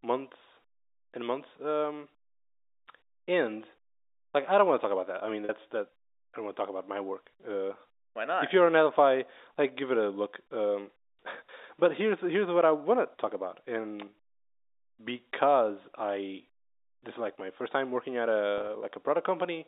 months and months. Um, and like I don't want to talk about that. I mean, that's that. I don't want to talk about my work. Uh, Why not? If you're an LFI, like give it a look. Um, but here's here's what I want to talk about, and because I this is like my first time working at a like a product company,